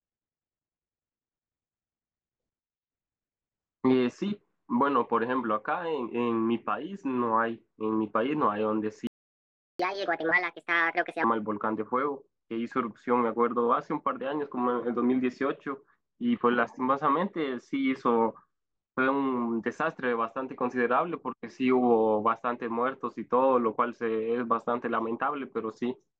Eh, sí, bueno, por ejemplo, acá en, en mi país no hay, en mi país no hay, donde sí hay es Guatemala, que está, creo que se llama el Volcán de Fuego, que hizo erupción, me acuerdo, hace un par de años, como en el 2018 y pues lastimosamente sí hizo, fue un desastre bastante considerable porque sí hubo bastantes muertos y todo, lo cual se, es bastante lamentable, pero sí.